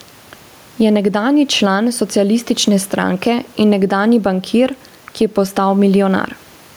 Je nekdanji član socialistične stranke in nekdanji bankir, ki je postal milijonar.